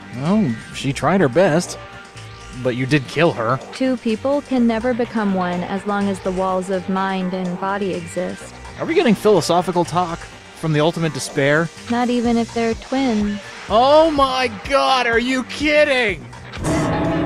Oh, she tried her best, but you did kill her. Two people can never become one as long as the walls of mind and body exist. Are we getting philosophical talk? from the ultimate despair? Not even if they're twins. Oh my god, are you kidding?